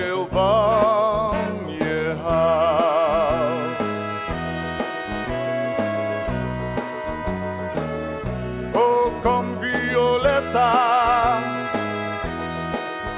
Oh,